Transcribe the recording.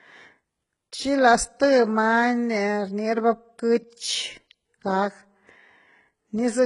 Tchi la zth many ni rnii raba bquïtx gag ni